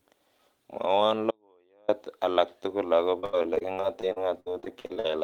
mwowon alaktugul agopo uleging'oten ngotutik jelelach